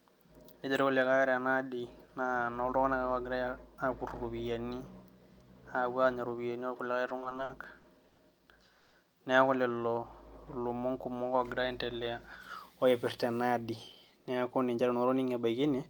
nejo irkulikae ore ena aadi inltung'anak ake oogira apuru iropiyiani aapuo aanya iropiyiani oorkulie tung'anak neeku lelo ilomon kumok oogira aendelea oipirta ena aadi neeku ninche nanu atonig'o